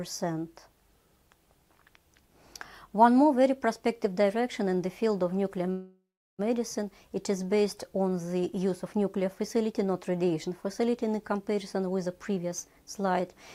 percent. One more very prospective direction in the field of nuclear medicine, it is based on the use of nuclear facility, not radiation facility in comparison with the previous slide.